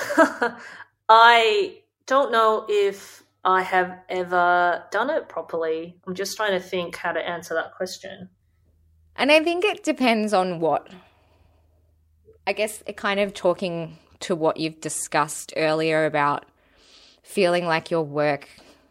I don't know if I have ever done it properly. I'm just trying to think how to answer that question. And I think it depends on what. I guess it kind of talking to what you've discussed earlier about feeling like your work